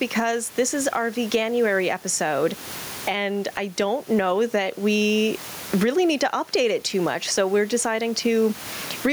because this is our Veganuary episode. And I don't know that we really need to update it too much. So we're deciding to re